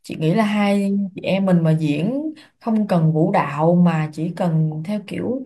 Chị nghĩ là hai chị em mình mà diễn không cần vũ đạo mà chỉ cần theo kiểu